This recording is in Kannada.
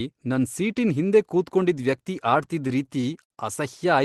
ನನ್ ಸೀಟಿನ್ ಹಿಂದೆ ಕೂತ್ಕೊಂಡಿದ್ ವ್ಯಕ್ತಿ ಆಡ್ತಿದ್ ರೀತಿ ಅಸಹ್ಯ